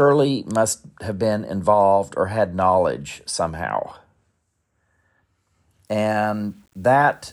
surely must have been involved or had knowledge somehow. And that